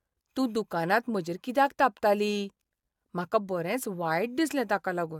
तूं दुकानांत म्हजेर कित्याक तापताली? म्हाका बरेंच वायट दिसलें ताका लागून.